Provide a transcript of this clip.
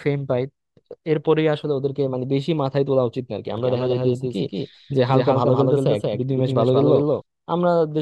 ফেম পায় এরপরে আসলে ওদেরকে মানে বেশি মাথায় তোলা উচিত না আর কি আমরা দেখা যাইতেছে কি যে হালকা ভালো খেলতেছে এক দুই দুই ম্যাচ ভালো খেললো আমরা